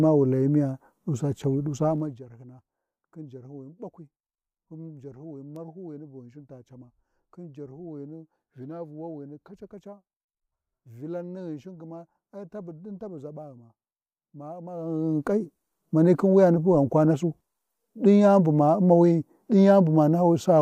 ma wu layi miya? dusa cawi, ɗusa U’mma jarhyiwini marwhun bu Ghinshin ta cama, jarhyiwini Vinavuwawini kaca-kaca, Vilan ni Ghinshin gma, aiɗin tabu ʒaɓaghima ma Umma ghan ghanghin ƙai manipu khin wuyanu ghamkwa nasu, ɗin yani bu me Ummahi ɗin yani bu ma nahusa, ghan